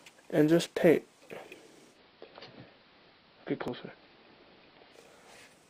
and just paint. Get closer.